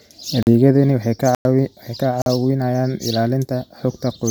Adeegyadani waxay ka caawiyaan ilaalinta xogta